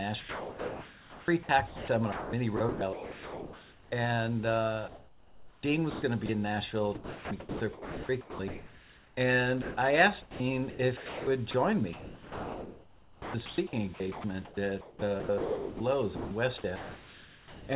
Nashville, like a, a free taxi seminar, a mini road rally, if you will. And uh, Dean was going to be in Nashville at the time. He goes there pretty frequently. And I asked Dean if he would join me um, for the speaking engagement at uh, the Loews on West End.